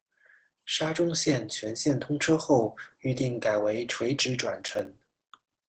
沙中线全线通车后预定改为垂直转乘。